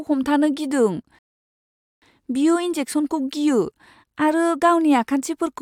हमथानो गिदों, बियो इन्जेक्सनखौ गियो आरो गावनि आखान्थिफोरखौ